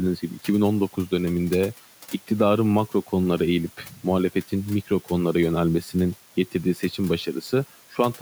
gibi 2019 döneminde iktidarın makro konulara eğilip muhalefetin mikro konulara yönelmesinin getirdiği seçim başarısı şu an